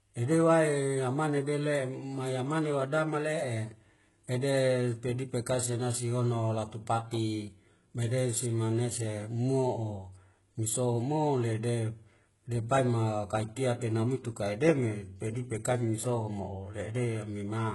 edewae yamanedele em em mayamane wadamale'e ede pedi pekase nasi hono latupati medei si manese mo'o miso mo ledeu lepai ma kai tia tena mitu kai demen pegi pekame miso mo'o le'ede yamima